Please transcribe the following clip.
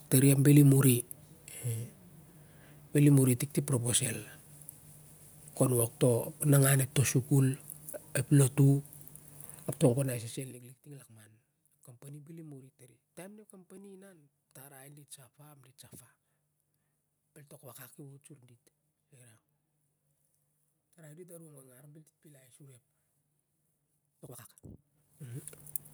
tari ap be; i muri be i muri tik ti proposel kom wok to nangan to sukul ep lotu ap to organisation tin lakman ep company bel i muri taru na ep company o inau tarai dit sofa dit sapa bel tok wakak i wot suri dit irak